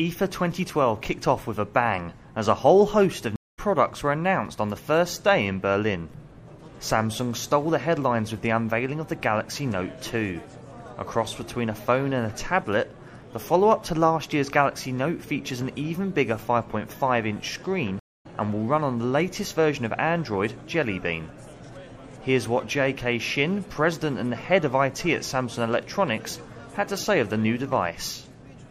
IFA 2012 kicked off with a bang, as a whole host of products were announced on the first day in Berlin. Samsung stole the headlines with the unveiling of the Galaxy Note 2. A cross between a phone and a tablet, the follow up to last year's Galaxy Note features an even bigger 5.5 inch screen and will run on the latest version of Android, Jelly Bean. Here's what J.K. Shin, president and head of IT at Samsung Electronics, had to say of the new device.